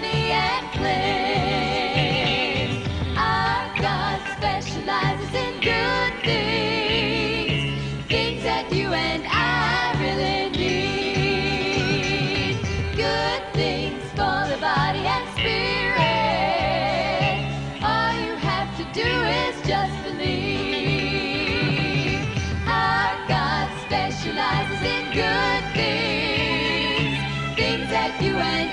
that you and